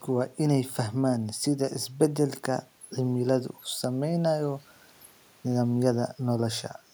waa inay fahmaan sida isbeddelka cimiladu u saameynayo nidaamyada nolosha.